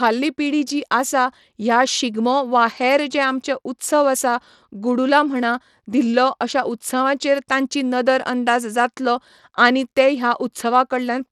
मुखाल्ली पिढी जी आसा ह्या शिगमो वा हेर जे आमचे उत्सव आसा गुडूलां म्हणा धिल्लो अश्यां उत्सवांचेर तांची नदर अंदाज जातलो आनी ते ह्या उत्सवा कडल्यान